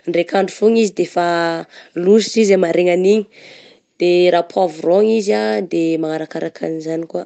ndraika andro foagna izy de efa lozitra izy amaraignan'iny, de raha poavrôgna izy ah de manarakaraka an'izany koa.